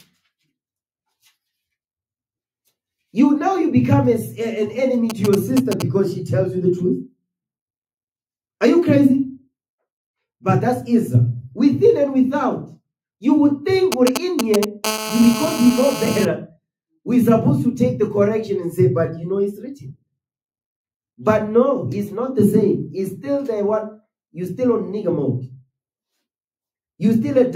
You now you become a, an enemy to your sister because she tells you the truth. Are you crazy? But that's Israel. Within and without. You would think we're in here, you because we know better, we're supposed to take the correction and say, but you know it's written. But no, it's not the same. It's still the what? You're still on nigger mode. You're still a